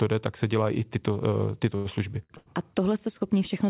to jde, tak se dělají i tyto, eh, tyto služby. A tohle jste schopni všechno